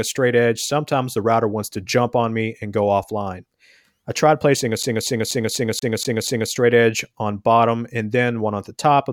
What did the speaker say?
a straight edge, sometimes the router wants to jump on me and go offline. I tried placing a straight edge on bottom and then one on the top of